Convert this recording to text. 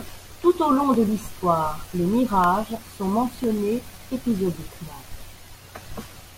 Tout au long de l'histoire les mirages sont mentionnés épisodiquement.